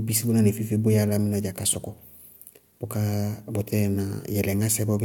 bisí bʋnáníŋɛ feé yɛ álámɩná dzá ka sɔkɔ. Bʋká bʋtɛɛ na yɛlɩŋásɛ bɔɔ bíɩ